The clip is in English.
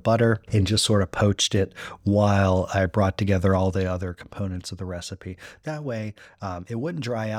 butter and just sort of poached it while I brought together all the other components of the recipe. That way, um, it wouldn't dry